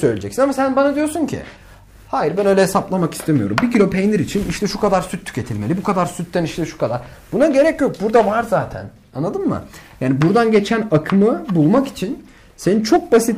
söyleyeceksin ama sen bana diyorsun ki Hayır ben öyle hesaplamak istemiyorum. Bir kilo peynir için işte şu kadar süt tüketilmeli. Bu kadar sütten işte şu kadar. Buna gerek yok. Burada var zaten. Anladın mı? Yani buradan geçen akımı bulmak için senin çok basit